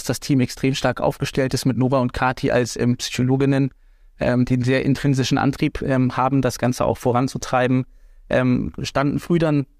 das Team extrem stark aufgestellt ist mit Nova und Kati als ähm, Psychologinnen, ähm, die einen sehr intrinsischen Antrieb ähm, haben, das Ganze auch voranzutreiben. Ähm, standen früh dann